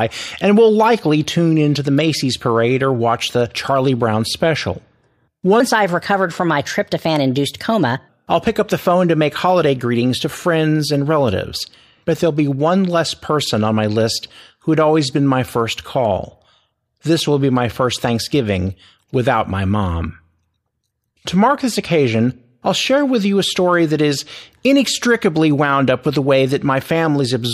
and we'll likely tune into the Macy's parade or watch the Charlie Brown special. Once I've recovered from my tryptophan induced coma, I'll pick up the phone to make holiday greetings to friends and relatives, but there'll be one less person on my list who had always been my first call. This will be my first Thanksgiving without my mom. To mark this occasion, I'll share with you a story that is inextricably wound up with the way that my family's